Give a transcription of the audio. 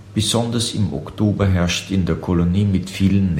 Besonders im Oktober herrscht in der Kolonie mit vielen